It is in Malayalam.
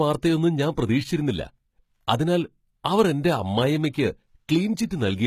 വാർത്തയൊന്നും ഞാൻ പ്രതീക്ഷിച്ചിരുന്നില്ല, അതിനാൽ അവർ എന്റെ അമ്മായിയമ്മയ്ക്ക് ക്ലീൻ ചിറ്റ്